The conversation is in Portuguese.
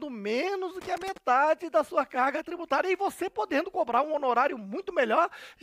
menos do que a metade da sua carga tributária e você podendo cobrar um honorário muito melhor,